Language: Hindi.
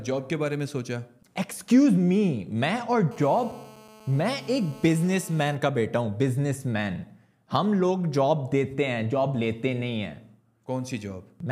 जॉब uh, के बारे में सोचा एक्सक्यूज मी मैं और जॉब मैं एक बिजनेसमैन का बेटा हूँ बिजनेसमैन हम लोग जॉब देते हैं जॉब लेते नहीं हैं कौन सी जॉब